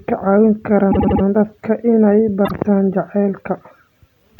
ka caawin karaan dadka inay bartaan jacaylka.